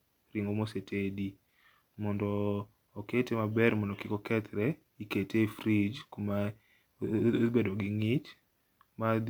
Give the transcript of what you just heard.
ring'o mosetedi. Mondo okete maber mondo kik okethre, ikete e fridge kuma dhi bedo gi ng'ich, ma